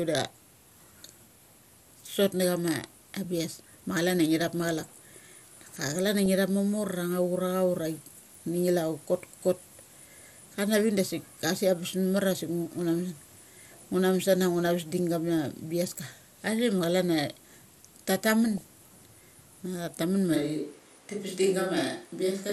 da sat na chama bias ma chalan a ngi thap macha lak. Daka chalan a ngi thap mamor angnga chur angngo char ach ura ni ngi la cha kat. kat. Klan avik dasik am bes mamar a sikngu, ngu na masana ngu na vas ding na chama bi as ka. A thema chalan ia tataman, a tatamun ma thithipas ding gama biaska